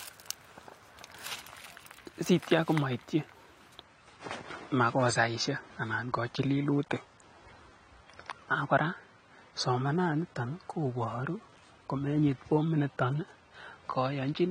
sityo komoityi makosaishek anan kochililutik. Ak kora somananiton koboru komenyit forminito koyonjinet